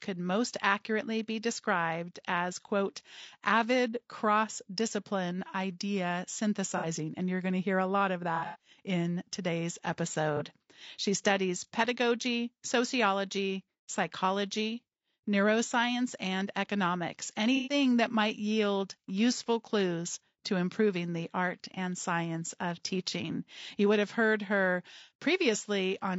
could most accurately be described as, quote, avid cross discipline idea synthesizing. And you're going to hear a lot of that in today's episode. She studies pedagogy, sociology, psychology, neuroscience, and economics, anything that might yield useful clues to improving the art and science of teaching. You would have heard her previously on